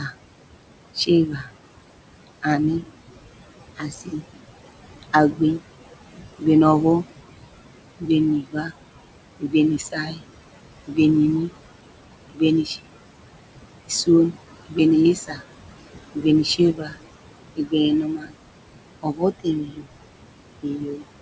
siyevā, ani. asi, agbany egbany nu ovu, egbany, ivi, eqbany nu sāy, eqbany nu ini eqbany nu suwon, eqbany nu yisa, eqbany nu siyeva, eqbany nu inumen, ovu ōte mu iyow, iyow,